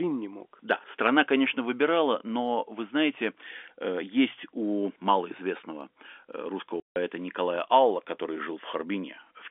не мог. Да, страна, конечно, выбирала, но, вы знаете, э, есть у малоизвестного русского поэта Николая Алла, который жил в Харбине, в